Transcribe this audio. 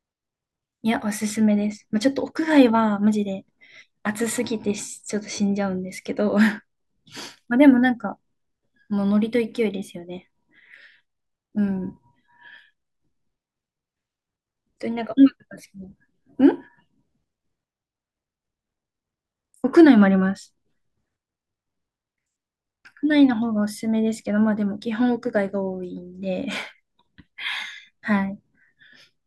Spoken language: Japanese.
いや、おすすめです。まあ、ちょっと屋外は、マジで暑すぎてしちょっと死んじゃうんですけど、まあでもなんか、もうノリと勢いですよね。うん。本当になんか音楽が好きな。ん屋内もあります。屋内の方がおすすめですけど、まあでも基本屋外が多いんで、はい。